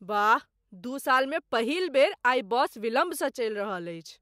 वाह, दू सालमे पहिल बेर आइ बस विलम्बसँ चलि रहल अछि।